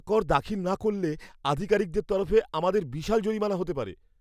আয়কর দাখিল না করলে, আধিকারিকদের তরফে আমাদের বিশাল জরিমানা হতে পারে।